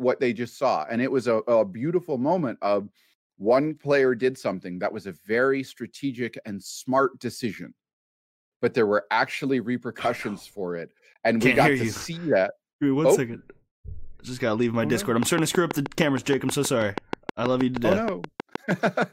what they just saw. And it was a, a beautiful moment of one player did something that was a very strategic and smart decision, but there were actually repercussions oh, for it. And we got to you. see that. Wait, one oh. second. I just gotta leave my oh, Discord. I'm starting to screw up the cameras, Jake. I'm so sorry. I love you to oh, death. Oh no.